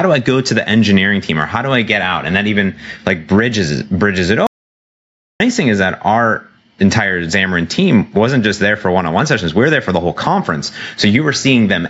do I go to the engineering team, or how do I get out? And that even like bridges bridges it over nice thing is that our entire Xamarin team wasn't just there for one-on-one sessions. We were there for the whole conference. So you were seeing them